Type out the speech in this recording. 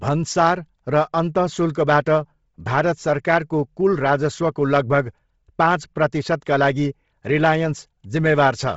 भन्सार र अन्तःशुल्कबाट भारत सरकारको कुल राजस्वको लगभग पाँच प्रतिशतका लागि रिलायन्स जिम्मेवार छ।